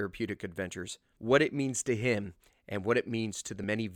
therapeutic adventures, what it means to him, and what it means to the many